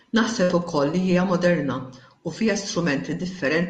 Naħseb ukoll li hija moderna u fiha strumenti differenti